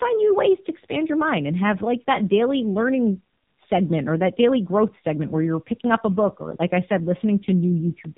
find new ways to expand your mind and have like that daily learning segment or that daily growth segment where you're picking up a book or, like I said, listening to new YouTube